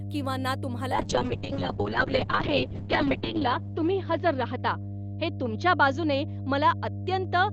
किंवा ना तुम्हाला ज्या मीटिंगला बोलावले आहे त्या मीटिंगला तुम्ही हजर राहता, हे तुमच्या बाजूने मला अत्यंत